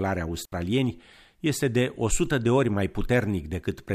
dolari australieni, este de 100 de ori mai puternic decât